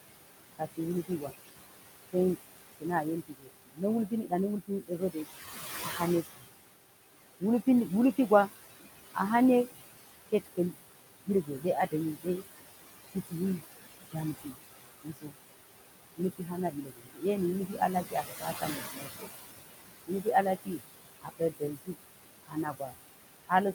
saci wulpi gwa ten sa̱ne yenti ga na̱ wulpi niɗa nak wulpinik ḏasu de ahane so, wulpi, wulpigwa chine tek ka̱ ilgwe ada̱nik de damti wuso. Wulpi hana ilgon si eni wulpi elaki akasa ma̱shka̱nso wulpi alaki ada̱n suk ana gwa halso